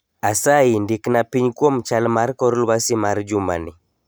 Asayi ndikna piny kuom chal mar kor lwasi mar jumani